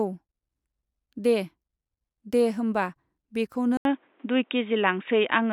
दे, दे, होमबा बेखौनो दुइ केजि लांसै आङो,